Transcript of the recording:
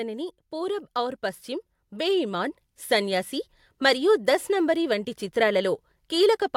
అతనిని పూరబ్ ఔర్ పస్చిమ్, బె ఇమాన్, సన్యాసి, మరియు దస్ నంబరీ వంటి చిత్రాలలో కీలక